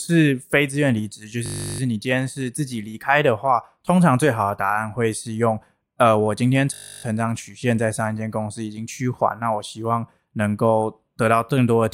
是非自愿离职，就是你今天是自己离开的话，通常最好的答案会是用，呃，我今天成长曲线在上一间公司已经趋缓，那我希望能够得到更多的